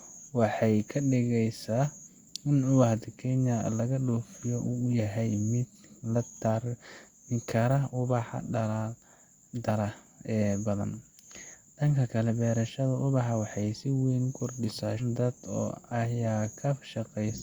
waxay ka dhigaysaa in ubaxa Kenya laga dhoofiyo uu yahay mid la tartami kara ubaxa dalal kale oo badan. Dhanka kale, beerashada ubaxa waxay si weyn u kordhisaa dad ah ayaa ka shaqeeya